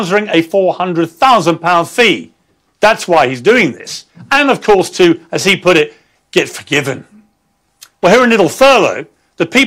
a £400,000 fee. That's why he's doing this. And of course, to, as he put it, get forgiven. Well, here in Little Thurlow, the people